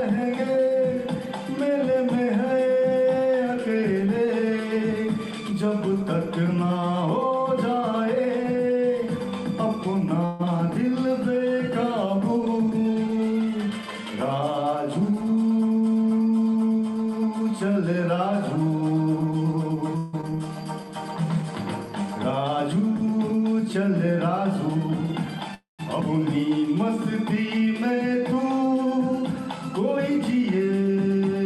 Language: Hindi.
जब तक ना हो जाए अपना दिल बेकाबू राजू चल राजू राजू चल राजू